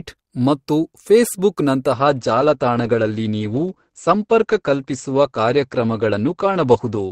ಮತ್ತು ಫೇಸ್ಬುಕ್ನಂತಹ ಜಾಲತಾಣಗಳಲ್ಲಿ ನೀವು, ಸಂಪರ್ಕ ಕಲ್ಪಿಸುವ ಕಾರ್ಯಕ್ರಮಗಳನ್ನು ಕಾಣಬಹುದು.